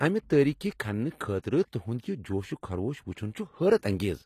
اَمِہ تٲریخی کھننہٕ خٲطرٕ تُہند یِہ جوش و خروش وٕچھن چھ حیرت انگیز ۔